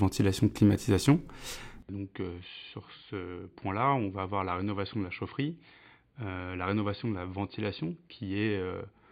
ventilation, climatisation. Donc sur ce point-là, on va avoir la rénovation de la chaufferie, euh, la rénovation de la ventilation qui est euh,